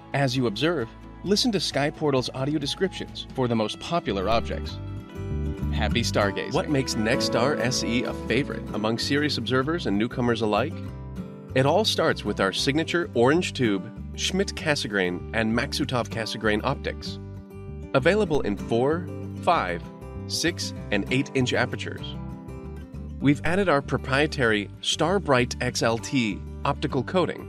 As you observe, listen to Sky Portal's audio descriptions for the most popular objects. Happy stargazing. What makes Nexstar SE a favorite among serious observers and newcomers alike? It all starts with our signature orange tube, Schmidt Cassegrain and Maksutov Cassegrain optics. Available in 4, 5, 6 and 8 inch apertures. We've added our proprietary Starbright XLT optical coating